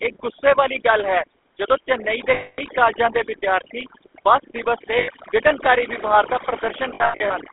ਇਹ ਗੁੱਸੇ ਵਾਲੀ ਗੱਲ ਹੈ ਜਦੋਂ ਚੇਨਈ ਦੇ ਕਈ ਕਾਲਜਾਂ ਦੇ ਵਿਦਿਆਰਥੀ ਬੱਸ ਦਿਵਸ 'ਤੇ ਵਿਘਨਕਾਰੀ ਵਿਵਹਾਰ ਦਾ ਪ੍ਰਦਰਸ਼ਨ ਕਰਦੇ ਹਨ।